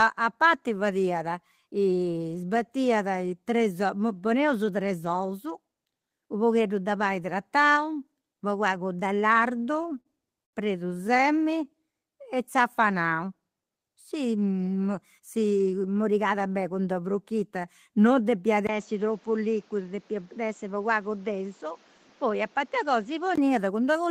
a part fadiat, sbatiat tres ous, poneus tres ous, u' pogheddu de pani tratau, pagu pagu de lardu, perdusemini, e si morigada beni cun d'una frochita, non depiat essi tropu liquidu, depiat essi pagu pagu densu, poi a part'e agoa si poniat cun d'una